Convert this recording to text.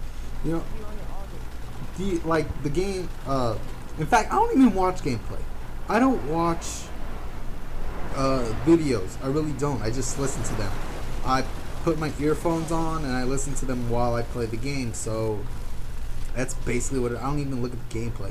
You know, the like the game. Uh, in fact, I don't even watch gameplay. I don't watch uh, videos. I really don't. I just listen to them. I put my earphones on and I listen to them while I play the game. So that's basically what it, I don't even look at the gameplay